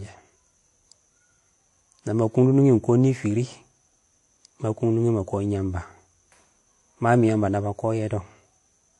ɪng nəmɪ kɔdʊ nʊngyɪn ko nɪ fɪrɪ, ma kɔm nʊngyɪ mə kɔɔm ɪng ƴəmbə, mə ɪng yəmbə bə kɔyɛ dɔɔ,